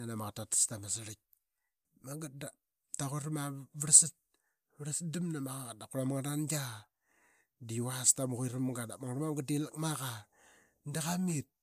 nani ama qaqt tas tama srlik. De magat da raquiram a ba vrlsat da vrls dam nama qaqat da kurli ama ngrlnangia di qivas tama quramga dap ma ngarl mamga da lak ma qa da qamit